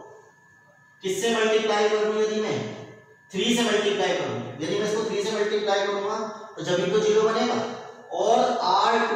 किससे मल्टीप्लाई करूं यदि मैं थ्री से मल्टीप्लाई करूं यदि मैं इसको थ्री से मल्टीप्लाई करूंगा तो जब इनको जीरो बनेगा और आर